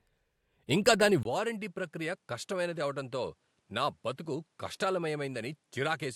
ఇంకా దాని వారంటీ ప్రక్రియ కష్టమైనది అవటంతో నా బతుకు కష్టాలమయమైందని చిరాకేసింది.